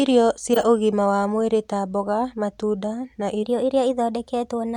irio cia ũgima wa mwĩrĩ ta mboga, matunda na irio iria ithondeketwo na